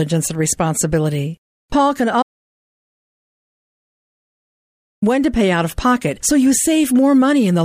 diligence and responsibility. Paul can also when to pay out of pocket so you save more money in the